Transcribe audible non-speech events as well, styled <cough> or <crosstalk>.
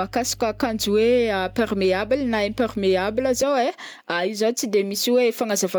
Mahakasika akanjo hoe <hesitation> perméable na imperméable zao ai <hesitation> izy ai tsy de misy hoe fagnazavana